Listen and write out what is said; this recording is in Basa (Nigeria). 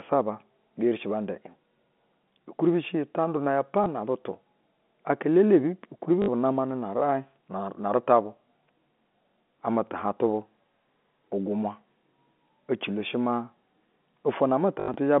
zasaba bi eri shi ban da iƞu. Kwuribi shɛ iyi ya tandu nɛ yap ana butu aka elele bu, ukeuribi bu namanɛ nu-uraiƞ na, na rɛta bu, amɛ tuhaƞtu bu-ugwumwa. Ecilo shɛ maa ofwo na amɛ tuhaƞtu zhɛ